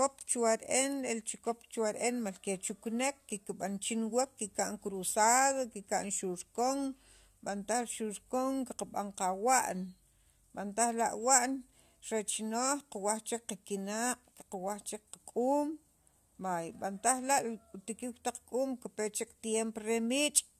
chuwa re'en el chikop chuwa' re'en rimal kechuknek kikb'an chiwek kikb'ancruzadom kika'n xurkon, b'antaj xurkon kab'an qawa'n, b'antaj la wa'an re chinooj, qawaj chek qakinaq' qaqawaj chek qak'uum vay kipe chek tiempo re miich'